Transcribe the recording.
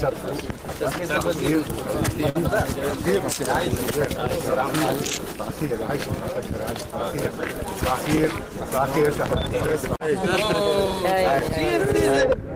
عايش